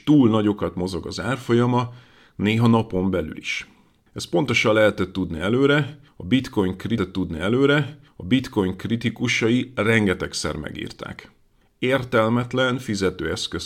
túl nagyokat mozog az árfolyama, néha napon belül is. Ezt pontosan lehetett tudni előre, a bitcoin kritikusai rengetegszer megírták. Értelmetlen fizetőeszközként